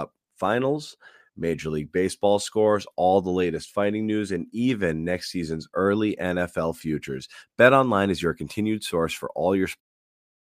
Finals, Major League Baseball scores, all the latest fighting news, and even next season's early NFL futures. BetOnline is your continued source for all your sports wagering